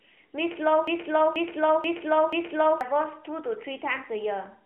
Miss Low travels two to three times a year